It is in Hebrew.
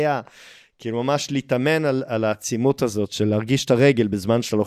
היה, כאילו ממש להתאמן על, על העצימות הזאת של להרגיש את הרגל בזמן שאתה